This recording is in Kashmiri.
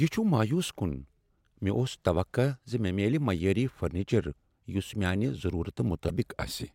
چھ مایوس کن، مےٚ اوس توقع ز مےٚ میلِہ معیٲری فرنیچر یس میانِہ ضرورتہ مطٲبق آسہ۔